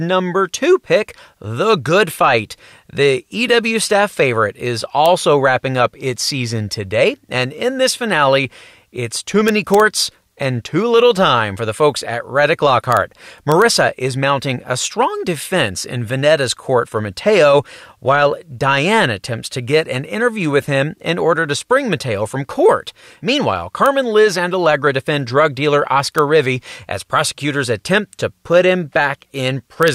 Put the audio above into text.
number two pick, The Good Fight. The EW staff favorite is also wrapping up its season today, and in this finale, it's too many courts, and too little time for the folks at Reddick Lockhart. Marissa is mounting a strong defense in Veneta's court for Matteo, while Diane attempts to get an interview with him in order to spring Matteo from court. Meanwhile, Carmen, Liz, and Allegra defend drug dealer Oscar Rivi as prosecutors attempt to put him back in prison.